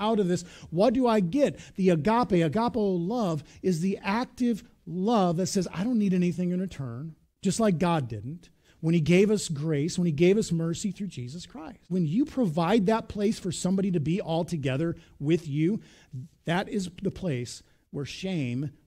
out of this? What do I get? The agape, agapo love is the active love that says I don't need anything in return, just like God didn't when he gave us grace, when he gave us mercy through Jesus Christ. When you provide that place for somebody to be all together with you, that is the place where shame